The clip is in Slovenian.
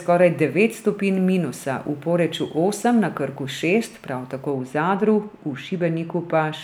skoraj devet stopinj minusa, v Poreču osem, na Krku šest, prav tako v Zadru, v Šibeniku pa